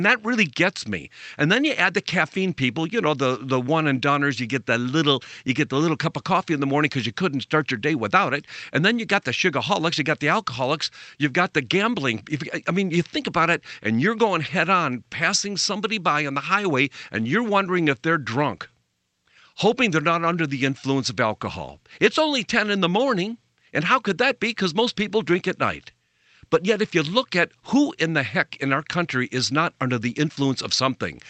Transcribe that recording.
that really gets me. And then you add the caffeine people, you know, the, the one and doners, you get that little, you get the little cup of coffee in the morning because you couldn't start your day without it. And then you got the sugarholics, you got the alcoholics, you've got the gambling. I mean, you think about it and you're going head on, passing somebody by on the highway and you're wondering if they're drunk, hoping they're not under the influence of alcohol. It's only 10 in the morning, and how could that be? Because most people drink at night. But yet, if you look at who in the heck in our country is not under the influence of something,